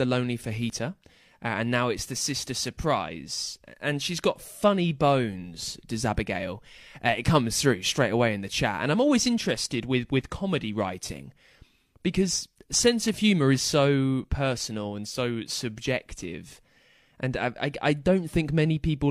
Lonely Fajita, uh, and now it's The Sister Surprise. And she's got funny bones, does Abigail. Uh, it comes through straight away in the chat. And I'm always interested with, with comedy writing because sense of humor is so personal and so subjective and I, I, I, don't think many people